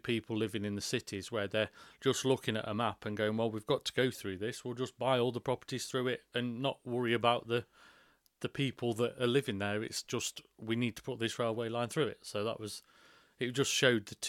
people living in the cities where they're just looking at a map and going, well, we've got to go through this. We'll just buy all the properties through it and not worry about the the people that are living there. It's just we need to put this railway line through it. So that was it just showed the two